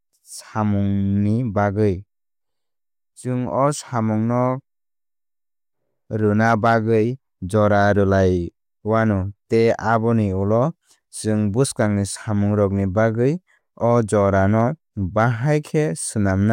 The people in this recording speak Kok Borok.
samungni bagwi. Chwng o samungno rwna bagwi jora rwlaiyanu tei aboni ulo chwng bwskangni samungrokni bagwi o jora no bahai khe swnamnai